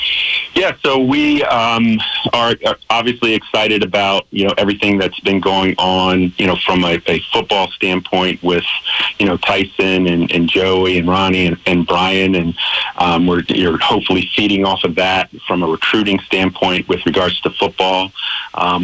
Yeah, so we um, are, are uh, obviously excited about you know everything that's been going on you know from a, a football standpoint with you know Tyson and, and Joey and Ronnie and, and Brian and um, we're you're hopefully feeding off of that from a recruiting standpoint with regards to football. Um,